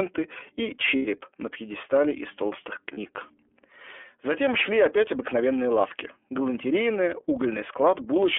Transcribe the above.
и череп на пьедестале из толстых книг. Затем шли опять обыкновенные лавки. Галантерейная, угольный склад, булочная,